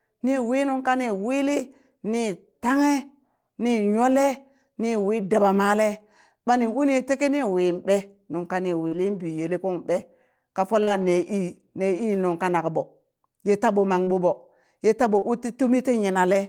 ni wi nungka ni wili ni tanghe ni nyole ni wi daɓa male, ɓani uni tiki ni win ɓe? nungkani wilin biyele kung ɓe? ka fola ne ii ne ii nung kanak ɓo ye taɓo mangɓo ɓo ye taɓo uti ti tumi ti nyinale